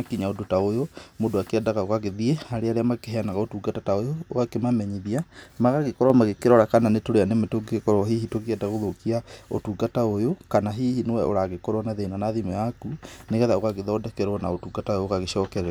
kinya ũndũ ta ũyu mũndũ akĩendaga ũgagĩthiĩ harĩ arĩa makĩheanaga ũtungata ta ũyũ ũgakĩmamenyithia magagĩkorwo magĩkĩrora kana nĩ tũrĩa nĩme tũngĩgĩkorwo hihi tũkĩenda gũgũikia ũtungata ũyũ kana hihi nĩwe aragĩkorwo na thĩna na thimũ yaku, nĩgetha ũgagĩthondekerwo na ũtungata ũyũ ũgagĩcokereria.